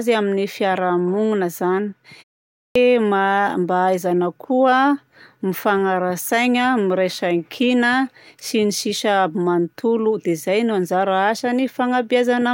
amin'ny fiarahamonigna zany. Dia mba hahaizagna koa mifagnara-tsaigna miraisan-kina sy ny sisa aby manontolo. Dia zay no anjara asan'ny fagnabeazagna